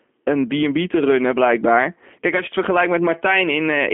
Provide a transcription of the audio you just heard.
Een B&B te runnen blijkbaar. Kijk, als je het vergelijkt met Martijn in, eh,